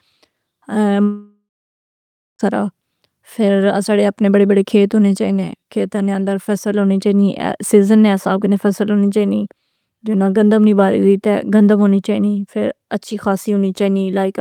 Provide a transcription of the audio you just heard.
بصرا، فراساڑے اپنے بڑے بڑے کھیت ہونے چائنے، کھیتانے اندر فصل ہونی چائنی، سیزن نے حساب کنے فصل ہونی چائني، جوہے نہ گندم نی باری ہوی تہ گندم ہونی چائني، لائک